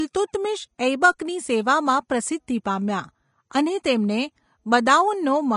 ઇલતુત્મિશ ઐબકની સેવામાં પ્રસિદ્ધિ પામ્યા, અને તેમને બદાઉનનો